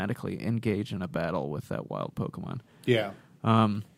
automatically engage in a battle with that wild Pokemon. Yeah. Um,